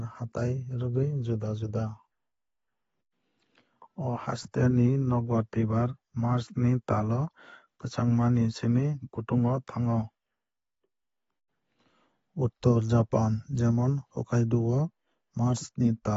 hatai rwgwui juda juda. O haste ni nokbar twuibar march ni tal o kwchangma ni simi kutung o thango. Uttor japan jemon hokkaido o march ni tal